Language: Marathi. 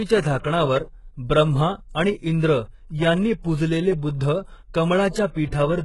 झाकणावर ब्रह्मा आणि इंद्र यांनी पूजलेले बुद्ध कमळाच्या पीठावर